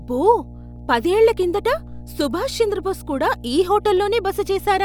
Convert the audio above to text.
అబ్బో! పదేళ్ల కిందట సుభాష్ చంద్రబోస్ కూడా ఈ హోటల్లోనే బస చేసారా?